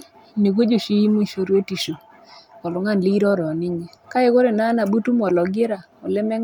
ine wueji oshi eimu shoruetishu oltung'ani liroro o ninye. Kake ore naa teneitum ologira olemeng'amaa